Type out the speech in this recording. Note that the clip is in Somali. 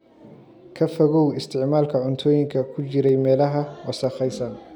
Ka fogow isticmaalka cuntooyinka ku jiray meelaha wasakhaysan.